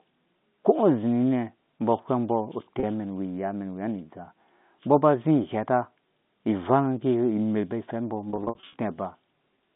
ko ngɔ zi ninɛ mbɔ whengmbɔ utɛ mɛn wi ni iya mɛn wi nga ni dza mbɔ ba zi ghata vang imerh ba fɛr. mbɔ mbɔ bvui ati aba